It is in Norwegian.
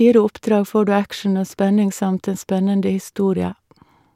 oppdrag får du action og spenning samt en spennende historie.